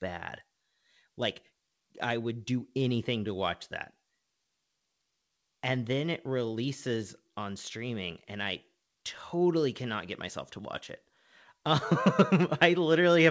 bad. Like I would do anything to watch that. And then it releases on streaming, and I totally cannot get myself to watch it. Um, I literally have